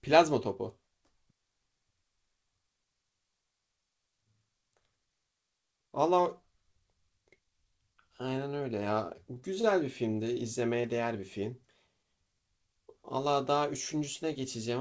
Plazma topu. Allah aynen öyle ya. Güzel bir filmdi. izlemeye değer bir film. Allah daha üçüncüsüne geçeceğim